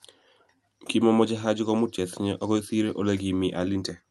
Kimimoche Haji komut chesinye okoi sire ole kimii alinte.